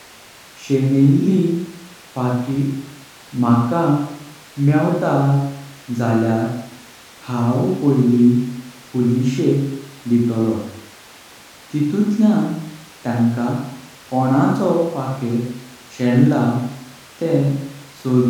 शेंलेली पाकिट मला मेवता झाल्यार हांव पोळी पोलिसेक दीतलो तितुळ्यान तेंका। कोणाचो पाकिट शेंला तेह सोडून